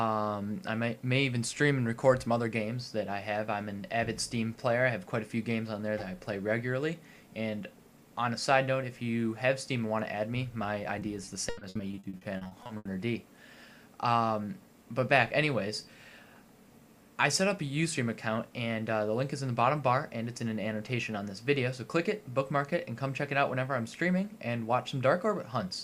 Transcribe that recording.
Um, I may, may even stream and record some other games that I have. I'm an avid Steam player. I have quite a few games on there that I play regularly. And on a side note, if you have Steam and want to add me, my ID is the same as my YouTube channel, Runner D. Um, but back, anyways, I set up a Ustream account, and uh, the link is in the bottom bar, and it's in an annotation on this video. So click it, bookmark it, and come check it out whenever I'm streaming and watch some Dark Orbit hunts.